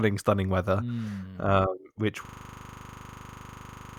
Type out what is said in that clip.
stunning weather, mm. which